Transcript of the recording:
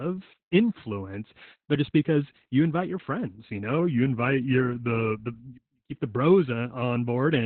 of influence but just because you invite your friends you know you invite your the the keep the bros uh, on board. And